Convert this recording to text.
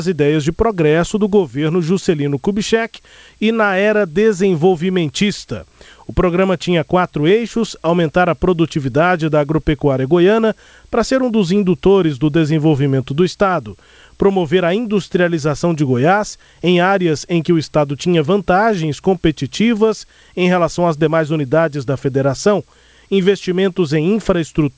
ideias de progresso do governo Juscelino Kubitschek e na era desenvolvimentista. O programa tinha quatro eixos: aumentar a produtividade da agropecuária goiana para ser um dos indutores do desenvolvimento do Estado, promover a industrialização de Goiás em áreas em que o Estado tinha vantagens competitivas em relação às demais unidades da federação investimentos em infraestrutura,